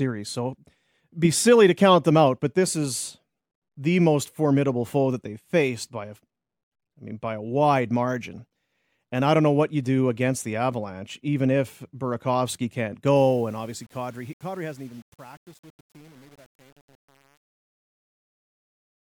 series. So be silly to count them out, but this is the most formidable foe that they faced by a, I mean, by a wide margin. And I don't know what you do against the Avalanche, even if Burakovsky can't go, and obviously Kadri. Kadri hasn't even practiced with the team, and maybe that changes in the playoffs. You don't have that same kind of